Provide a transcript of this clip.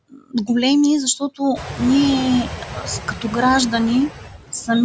големи, защото ние като граждани